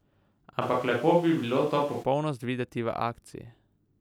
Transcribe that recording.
Ampak lepo bi bilo to popolnost videti v akciji.